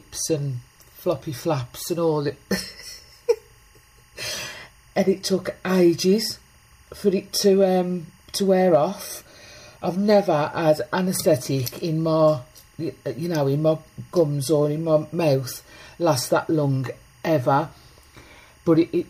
lips and floppy flaps and all it. and it took ages for it to um, to wear off. I've never had anaesthetic in my you know, in my gums or in my mouth last that long ever. But it, it